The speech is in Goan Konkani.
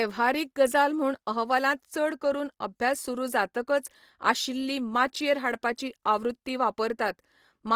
वेव्हारीक गजाल म्हूण अहवालांत चड करून अभ्यास सुरू जातकच आशिल्ली माचयेर हाडपाची आवृत्ती वापरतात,